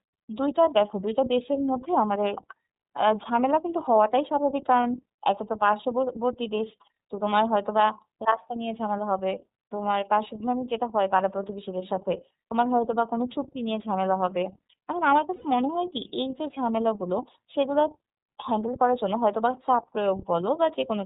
দুইটা দেখো দুইটা দেশের মধ্যে আমাদের আহ, ঝামেলা কিন্তু হওয়াটাই স্বাভাবিক কারণ একটা তো পার্শ্ববর্তী দেশ তো তোমার হয়তো বা রাস্তা নিয়ে ঝামেলা হবে তোমার পার্শ্ব মানে যেটা হয় পাড়া প্রতিবেশীদের সাথে তোমার হয়তো বা কোনো চুক্তি নিয়ে ঝামেলা হবে এখন আমার কাছে মনে হয় কি এই যে ঝামেলাগুলো সেগুলো হ্যান্ডেল করার জন্য হয়তো বা চাপ প্রয়োগ বলো বা যে কোনো